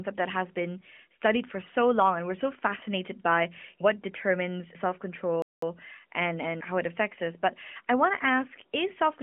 that has been studied for so long and we're so fascinated by what determines self-control and and how it affects us. But I want to ask, is